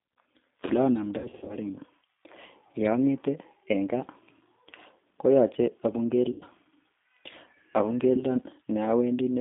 Ole anamndai sabarit ni yeang'ete en kaa koyoche abuun keldo neawendi